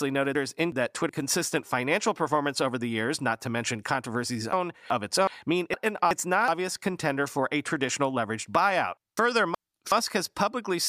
noted that Twitter's inconsistent financial performance over the years, not to mention controversies of its own, mean it's not an obvious contender for a traditional leveraged buyout. Further, Musk has publicly